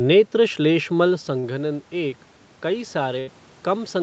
नेत्रश्लेष्मल संघनन एक, कई सारे, कम संगामी